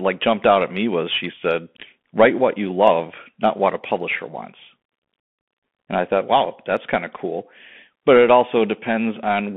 like jumped out at me was she said write what you love not what a publisher wants and i thought wow that's kind of cool but it also depends on